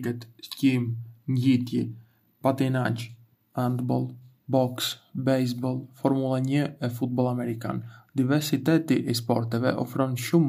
kriket, skijim, ngjitje, patinazh, handball, boks, bejsboll, formula një e futboll amerikan. Diversiteti i sporteve ofron shumë